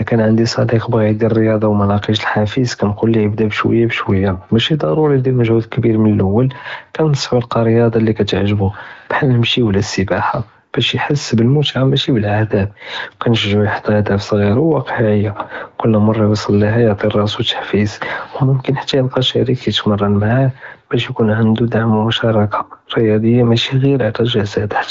קאן ענדי צדיק בغا ידיר אלריאדה ו מלקיש אלחאפז כנקול ליה בדה בשוيا בשוيا, משל דרורי ידיר מג'הוד כביר מן ללול, כננצוח ילקא אלריאדה לי קתהג'בו, בחאל אלמשי ולא אלסבחה, באש יחס בלטמע משל בלאעذاب, כנטשג'עוה יחוט אלאגדאף צ'ג'ירה ו ווקעיה, כל מרה יוסלהא יעני לראסוה תחפיז, מומקן חתי ילקא שיריק יתמראן מעאה, באש יכון ענדו דעמ ו משתארקה, אלריאדה משל ג'ר עלא אלג'סד חתי